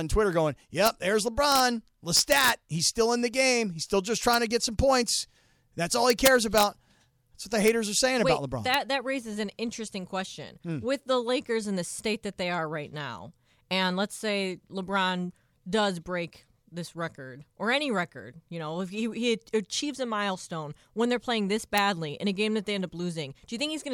Twitter going, "Yep, there's LeBron, Lestat. He's still in the game. He's still just trying to get some points." That's all he cares about. That's what the haters are saying Wait, about LeBron. That that raises an interesting question. Hmm. With the Lakers in the state that they are right now, and let's say LeBron does break this record or any record, you know, if he, he achieves a milestone when they're playing this badly in a game that they end up losing, do you think he's going